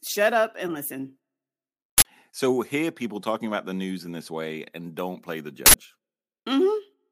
shut up and listen. So hear people talking about the news in this way, and don't play the judge. Mm-hmm.